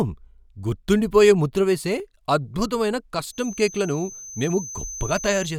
గుర్తుండిపోయే ముద్ర వేసే అద్భుతమైన కస్టమ్ కేక్లను మేము గొప్పగా తయారుచేస్తాం.